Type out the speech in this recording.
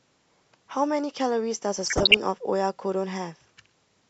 how many calories does a serving of Oyakodon have